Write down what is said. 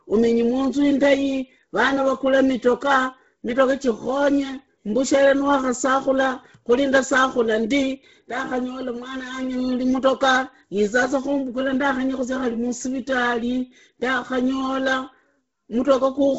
umenyi munzu indai, rana ragule midoga, midogo chikukonye, mbushere mwakasakura kari ndasakura ndi, ndakunyora mwana wanje unyoli mudokaizaaza kumbukula khari nindenga kuzia musivitali ndakangola mudoga